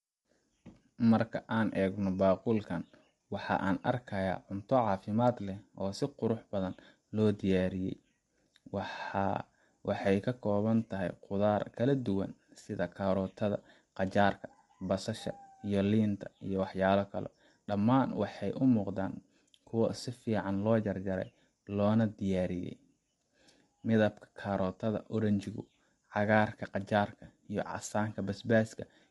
Marka aan eegno baaqulkan, waxa aan arkayaa cunto caafimaad leh oo si qurux badan loo diyaariyey. Waxay ka kooban tahay khudaar kala duwan sida karootada, qajaarka, basasha, iyo liinta waxyaalo kale dhammaan waxay u muuqdaan kuwo si fiican loo jarjaray loona diyaariyey. Midabka karootada oranjo ah, cagaar qajaar ah, casaanka basbaaska,